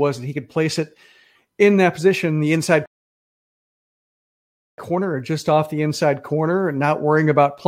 was that he could place it in that position, the inside corner or just off the inside corner, and not worrying about